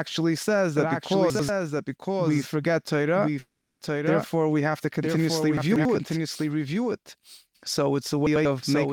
it actually says that because we forget Torah, therefore we have to continuously review it. So it's a way of making